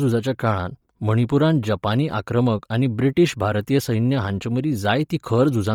म्हाझुजाच्या काळांत मणिपूरांत जपानी आक्रमक आनी ब्रिटीश भारतीय सैन्य हांचेमदीं जायतीं खर झुजां